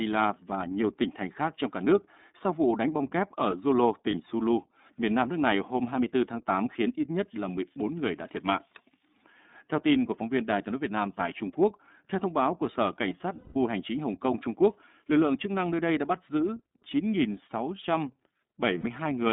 Manila và nhiều tỉnh thành khác trong cả nước sau vụ đánh bom kép ở Jolo, tỉnh Sulu, miền nam nước này hôm 24 tháng 8 khiến ít nhất là 14 người đã thiệt mạng. Theo tin của phóng viên Đài Tiếng nói Việt Nam tại Trung Quốc, theo thông báo của Sở Cảnh sát khu hành chính Hồng Kông Trung Quốc, lực lượng chức năng nơi đây đã bắt giữ 9.672 người